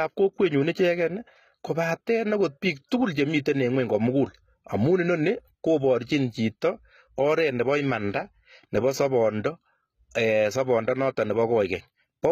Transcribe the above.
kokwenyun ichegen kobaten en biik tugul chemiten en ngweny komugul amun inoini kobarchin chito oret nebo imanda, nebo soboondo, eee sobondo noto nebo koikeny, bo